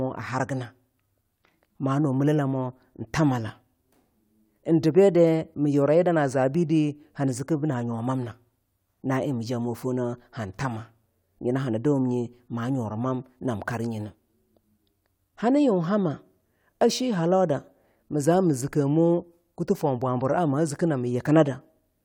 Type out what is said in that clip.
a hargina ma nu millelamo ein thamala eing debidi miguna yii damana za bidi hani zikki bina nyu mamna na ein mu jaa mu foangner an thama nyina hani dawum nye ma nyuri mam nam karnyine ani yun hamma a shi halauda mii za mii zikemu kutu foang bwaburaa ma zikine mii yakinnada